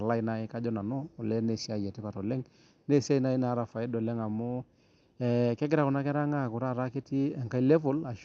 ai naa kajo nanu, olee naa esiai etipata olebg amu kegira kuna kera ang aaku ketii taata enkae levol